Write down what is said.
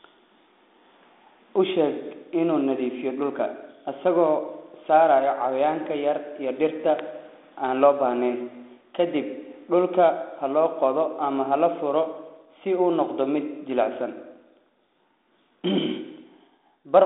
U sheeg inu nadiifiyo dhulka asago saarayo cayayaanka yar iyo dhirta aan loo bahnayn. Kadib dhulka haloo qodo ama hala furo si u noqdo mid jilicsan. bar